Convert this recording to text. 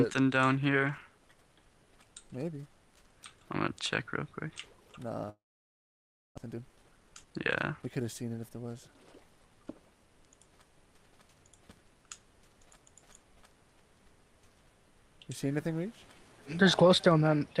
something put... down here. Maybe. I'm gonna check real quick. Nah, nothing, dude. Yeah. We could have seen it if there was. You see anything, Reach? There's close down down